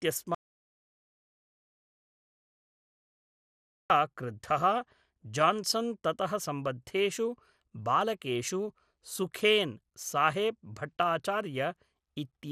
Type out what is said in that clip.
इत्यस्मात्‌ क्रुद्धः जान्सन् ततः सम्बद्धेषु बालकेषु सुखेन्साहेब् भट्टाचार्य